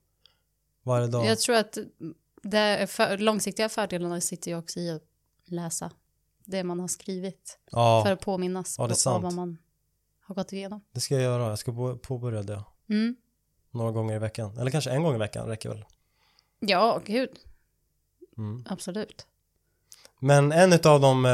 Varje dag. Jag tror att de för, långsiktiga fördelarna sitter ju också i att läsa det man har skrivit. Ja. För att påminnas ja, det är sant. på vad man har gått igenom. Det ska jag göra. Jag ska påbörja det. Mm några gånger i veckan. Eller kanske en gång i veckan räcker väl? Ja, gud. Mm. Absolut. Men en av de